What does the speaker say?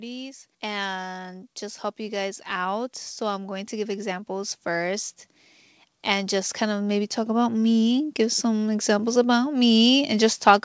and just help you guys out. So I'm going to give examples first and just kind of maybe talk about me, give some examples about me, and just talk